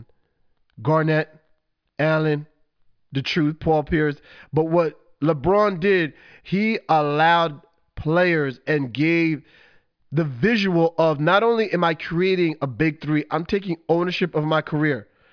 Garnett, Allen, the truth, Paul Pierce. But what LeBron did, he allowed players and gave the visual of not only am I creating a big three, I'm taking ownership of my career